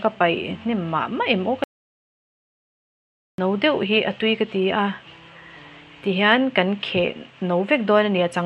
ka pai ni ma ma em o ka no deuh hi atui ka ti a ti hian kan khe no vek dawna ni